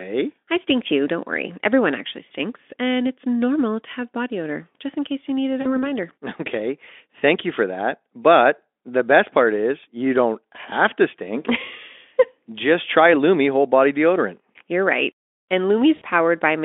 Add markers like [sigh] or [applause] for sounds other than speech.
okay. I stink too, don't worry. Everyone actually stinks, and it's normal to have body odor, just in case you needed reminder. Okay. Thank you for that. But the best part is you don't have to stink. [laughs] just try Lume whole body deodorant. You're right. And Lume's powered by